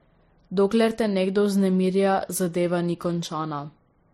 Dokler te nekdo vznemirja, zadeva ni končana.